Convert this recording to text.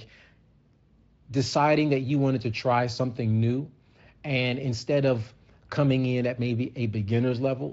deciding that you wanted to try something new and instead of coming in at maybe a beginner's level